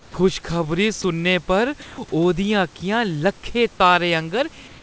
खुश खबरी सुनने पर ओह्‌दियां अक्खियां लक्खें तारें आंह्‌गर